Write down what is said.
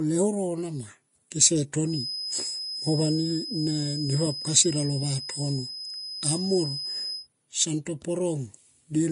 leuro nama kese ton i mo vapka sier alo ne vatono ka mor son to porong ra